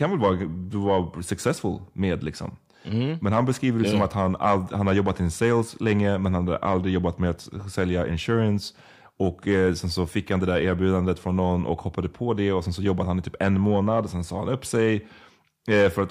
kan väl vara, vara successful med liksom. Mm. Men han beskriver det som att han, all, han har jobbat in sales länge, men han har aldrig jobbat med att sälja insurance. Och eh, sen så fick han det där erbjudandet från någon och hoppade på det. Och sen så jobbade han i typ en månad, sen sa han upp sig. Eh, för att,